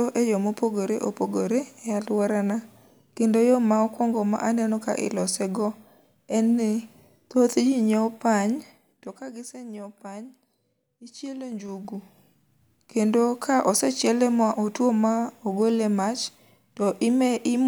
e yo mopogore opogore e alworana. Kendo yo ma okwongo ma aneno ka ilose go en ni thoth ji nyiewo pany, to ka gisenyiewo pany, ichiele njugu. Kendo ka osechiele ma otuo ma ogole e mach, to ime